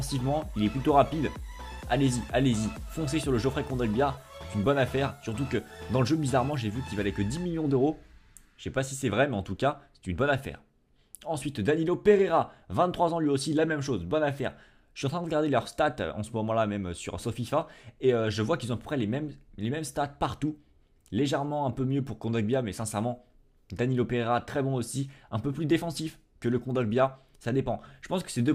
défensivement, il est plutôt rapide. Allez-y, allez-y, foncez sur le Geoffrey Kondogbia c'est une bonne affaire, surtout que dans le jeu bizarrement j'ai vu qu'il valait que 10 millions d'euros, je sais pas si c'est vrai, mais en tout cas, c'est une bonne affaire. Ensuite, Danilo Pereira, 23 ans lui aussi, la même chose, bonne affaire. Je suis en train de regarder leurs stats euh, en ce moment-là même euh, sur SoFIFA et euh, je vois qu'ils ont à peu près les mêmes, les mêmes stats partout. Légèrement un peu mieux pour Kondogbia, mais sincèrement, Danilo Pereira très bon aussi, un peu plus défensif que le Kondogbia, ça dépend. Je pense que c'est deux